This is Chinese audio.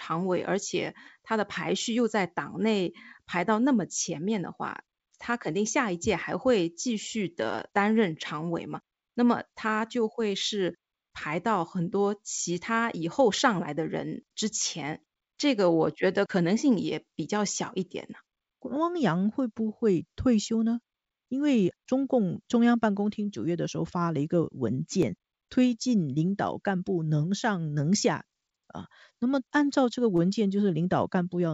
常委，而且他的排序又在党内排到那么前面的话，他肯定下一届还会继续的担任常委嘛。那么他就会是排到很多其他以后上来的人之前，这个我觉得可能性也比较小一点呢。汪洋会不会退休呢？因为中共中央办公厅九月的时候发了一个文件，推进领导干部能上能下啊。那么按照这个文件，就是领导干部要